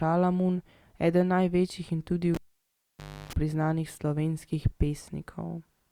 Šalamun, eden največjih in tudi priznanih slovenskih pesnikov.